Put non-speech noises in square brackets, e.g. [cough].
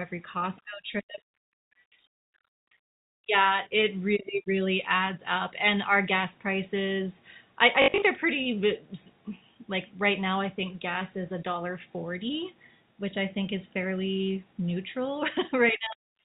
every Costco trip, yeah, it really, really adds up. And our gas prices, I, I think they're pretty like right now I think gas is a dollar forty, which I think is fairly neutral [laughs] right